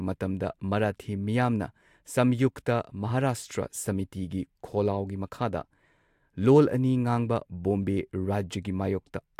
ꯃꯇꯝꯗ ꯃꯥꯔꯥꯊꯤ ꯃꯤꯌꯥꯝꯅ ꯁꯝꯌꯨꯛꯇ ꯃꯍꯔꯥꯁꯇ꯭ꯔ ꯁꯃꯤꯇꯤꯒꯤ ꯈꯣꯜꯂꯥꯎꯒꯤ ꯃꯈꯥꯗ ꯂꯣꯜ ꯑꯅꯤ ꯉꯥꯡꯕ ꯕꯣꯝꯕꯦ ꯔꯥꯖ꯭ꯌꯒꯤ ꯃꯌꯣꯛꯇ